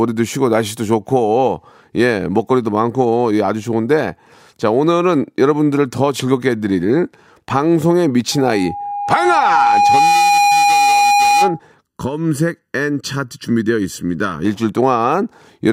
모레도 쉬고 날씨도 좋고 예 먹거리도 많고 예, 아주 좋은데 자 오늘은 여러분들을 더 즐겁게 해드릴 방송에 미친 아이 방아 전민기 팀장과 함께하는 검색 앤 차트 준비되어 있습니다. 일주일 동안